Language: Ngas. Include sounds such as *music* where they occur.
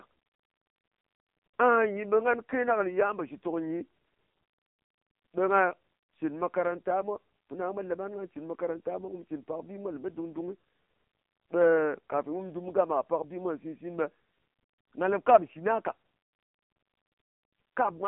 gàk. Ahanyi, ɓe ngan kena kɨni ye nga pò shɨtòk nyi, ɓe nga cɨn makaranta mwa. Puna mwa lep ngan, ko mu cɨn makaranta, ko mu cɨn pak bi mwa lèmet dung-dungɨ, ɓe kafin kum dù gama kɨ pak bi mwa *unintelligible* nshìt-nshit ɓe ngà lèp kap nshì na ka. Kap mwa